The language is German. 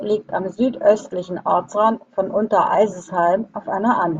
liegt am südöstlichen Ortsrand von Untereisesheim auf einer